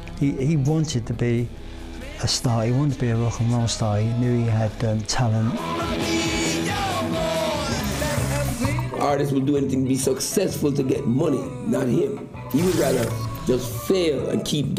He, he wanted to be a star, he wanted to be a rock and roll star. He knew he had um, talent. Artists will do anything to be successful to get money, not him. He would rather just fail and keep